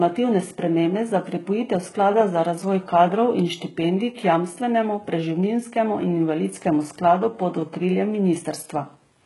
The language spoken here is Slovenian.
normativne spremembe za pripojitev sklada za razvoj kadrov in štipendij k jamstvenemu, preživninskemu in invalidskemu skladu pod okriljem ministrstva.